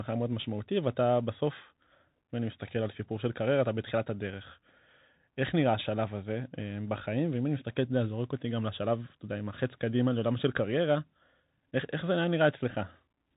מאוד משמעותי ואתה בסוף אם אני מסתכל על סיפור של קריירה אתה בתחילת הדרך. איך נראה השלב הזה אמ, בחיים ואם אני מסתכל אתה יודע זורק אותי גם לשלב אתה יודע עם החץ קדימה לעולם של קריירה איך, איך זה נראה אצלך.